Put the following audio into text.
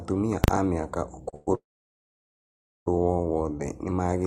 atumia a mĩaka ũkũrũ wowothe nĩ mangĩrĩire